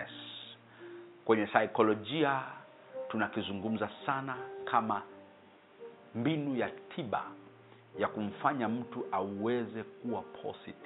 Kwenye saikolojia tunakizungumza sana kama mbinu ya tiba ya kumfanya mtu aweze kuwa positive